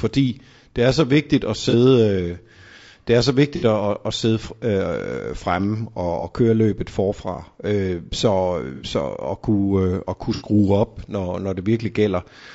fordi det er så vigtigt at sidde... Øh, det er så vigtigt at, at sidde øh, fremme og, og køre løbet forfra, øh, så, så at, kunne, øh, at kunne skrue op, når, når det virkelig gælder.